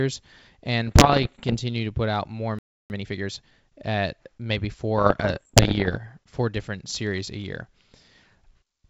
and probably continue to put out more minifigures at maybe four a, a year, four different series a year.